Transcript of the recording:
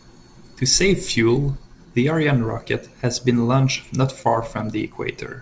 To save fuel, the Ariane rocket has been launched not far from the equator.